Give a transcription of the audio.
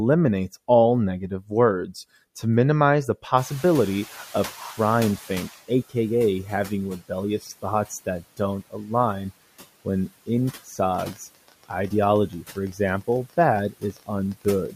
eliminates all negative words to minimize the possibility of crime think, aka having rebellious thoughts that don't align when Ingsoc's ideology, for example, bad is ungood